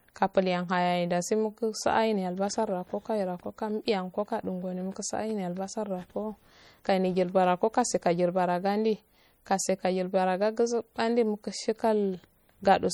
kapliyan yahaya dasi kusa ani albasar nanko kan biyango ko kadingo albasuranko kanijii bara ko kasijil bara gandi kajil bara gajiqandi muki shikal gado